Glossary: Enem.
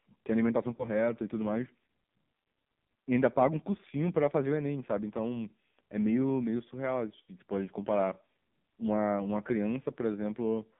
Tem alimentação correta e tudo mais. E ainda paga um cursinho pra fazer o Enem, sabe? Então, é meio, meio surreal, isso, tipo, a gente comparar uma, uma criança, por exemplo,